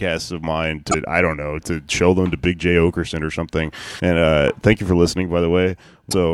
of mine to I don't know to show them to Big Jay Oakerson or something. And uh, thank you for listening, by the way. also,